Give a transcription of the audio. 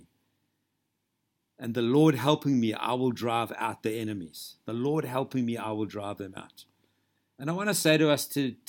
And the Lord helping me, I will drive out the enemies. The Lord helping me, I will drive them out. And I want to say to us to,